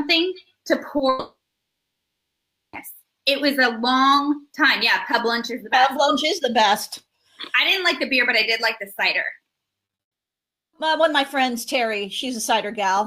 something to pour Guinness. It was a long time. Yeah, pub lunch is the best. Pub lunch is the best. I didn't like the beer, but I did like the cider. uh, one of my friends, Terry, she's a cider gal.